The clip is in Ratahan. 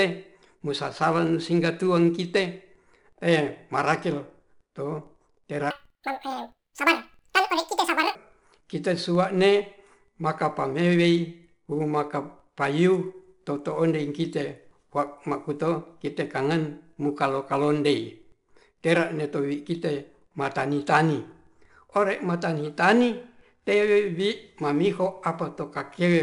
kite musasalen singga tuon kite ee marakel to ter sabar tan ore kite sabar kite sua'ne makapa mewei wuu makapayu toto ondei kite maku to kite kangen mukalo kalondei mukalo-kalondei tera ne towi kite matani-tani ore matani- tani tewe bi mamiho apato kakewem